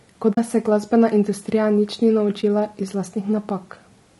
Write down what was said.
Kot da se glasbena industrija nič ni naučila iz lastnih napak.